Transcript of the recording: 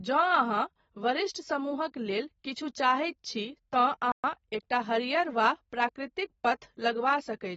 जँ अहाँ वरिष्ठ समूहक लेल किछु चाहैत छी तँ अहाँ एकटा हरियर वा प्राकृतिक पथ लगबा सकैत